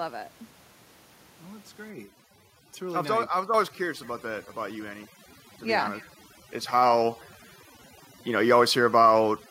love it. Well, that's great. It's really. I was, nice. always, I was always curious about that about you, Annie. To be yeah. honest, is how you know you always hear about